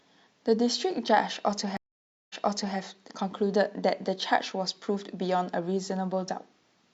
the District Judge ought to have concluded that the charge was proved beyond A reasonable doubt